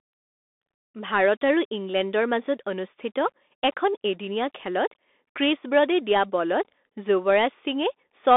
ভাৰত আৰু ইংলেণ্ডৰ মাজত অনুষ্ঠিত এখন এদিনীয়া খেলত ক্ৰিছ ব্ৰডে দিয়া বলত যুৱৰাজ সিঙে